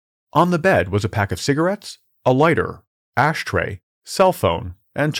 on the bed was a pack of cigarettes, a lighter, ashtray, cell phone, and